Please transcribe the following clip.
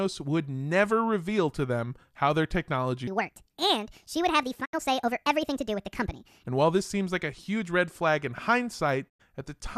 would never reveal to them how their technology worked and she would have the final say over everything to do with the company. And while this seems like a huge red flag in hindsight, at the